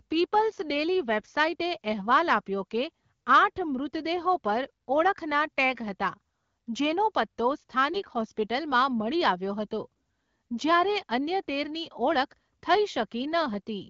People's daily વેબસાઈટે અહેવાલ આપ્યો કે, આઠ મૃતદેહો પર ઓળખના ટેગ હતા, જેનો પત્તો સ્થાનિક હોસ્પિટલમાં મળી આવ્યો હતો, જ્યારે અન્ય તેરની ઓળખ થઈ શકી ન હતી.